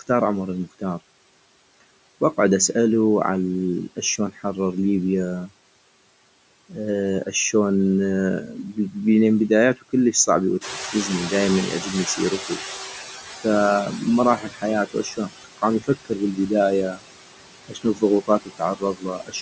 اختار عمر المختار - واقعد اسألو عن اشون حرر ليبيا اشون، لان بداياتو كلش صعبي وتحفزني دائما يعجبني سيرتو، مراحل حياتو اشون كان يفكر بالبداية ؟ اشنو الضغوطات الي تعرضلا ، اشون